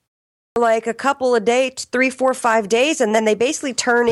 for like a couple of days, three, four, five days, and then they basically turn